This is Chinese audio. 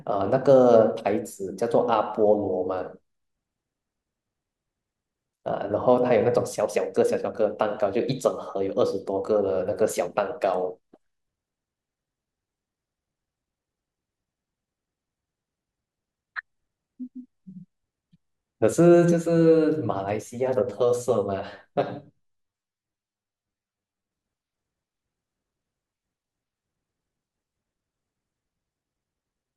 呃那个牌子叫做阿波罗吗？啊，然后它有那种小小个、小小个的蛋糕，就一整盒有二十多个的那个小蛋糕。可是就是马来西亚的特色嘛，